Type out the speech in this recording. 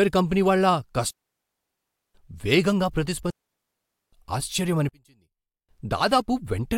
Company వాళ్ళ customer వేగంగా ప్రతిస్పందించడం ఆశ్చర్యమనిపించింది. దాదాపు వెంటనే